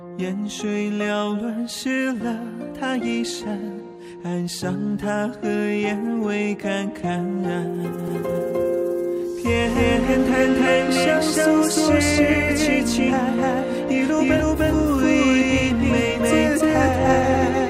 烟水缭乱，湿了他衣衫，岸上他何言未敢看，偏偏贪恋相思世情爱，一路奔赴以明媚姿态，